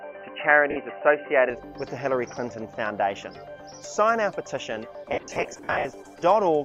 to charities associated with the Hillary Clinton Foundation. Sign our petition at taxpayers.org.nz